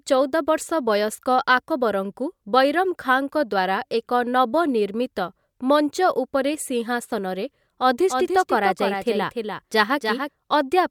ଚଉଦ ବର୍ଷ ବୟସ୍କ ଆକବରଙ୍କୁ ବୈରମ୍ ଖାଁଙ୍କ ଦ୍ଵାରା ଏକ ନବନିର୍ମିତ ମଞ୍ଚଉପରେ ସିଂହାସନରେ ଅଧିଷ୍ଠିତ କରାଯାଇଥିଲା, ଯାହାକି ଅଦ୍ୟାପି